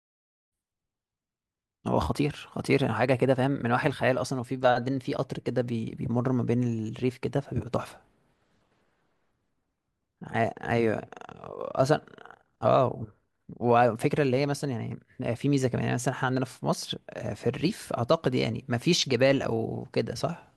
هو خطير خطير يعني، حاجة كده فاهم من وحي الخيال أصلا وفي بعدين في قطر كده بي... بيمر ما بين الريف كده فبيبقى تحفة ع- أيوة أصلا اه وفكرة اللي هي مثلا يعني آه، في ميزة كمان يعني مثلا احنا عندنا في مصر آه، في الريف أعتقد يعني مفيش جبال أو كده صح؟